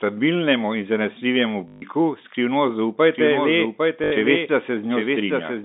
Stabilnemu in zanesljivemu biku skrivnost zaupajte le, če veste da se z njo strinja.